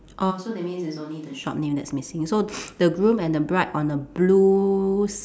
orh so that means it's only the shop name that's missing so the groom and the bride on a blue s~